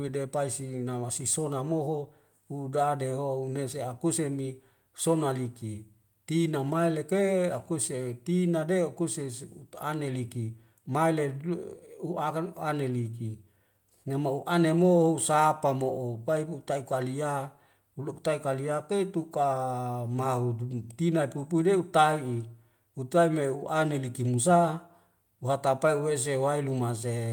de pai si namasisona moho hudade ho nese akuse mi sona liki tina mai leke akuse tina deu akuse se utu ane liki maile du u akan aleliki nama u'ane mo u sapa mo'o upai kutai kalia uluktai kalia keituka mahu jumbdina pupui leo tai'i hutuaim me u'ane liki musaha uhatapae uwei sehewai luma se he